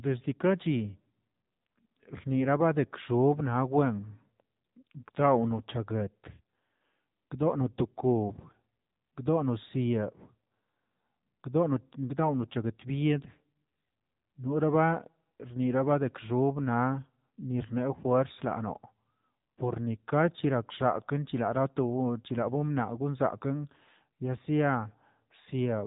Desde kachi xneribadekxobna buen taw noche guet, bdoꞌnoto kob, gdoꞌ no siyaə, gdono gdono chegbiet, noraba nira badekxob na nirnew fuers lanoo, pornichrak kiragxake chilara to boo chila bonna bonzaken yasea xsia,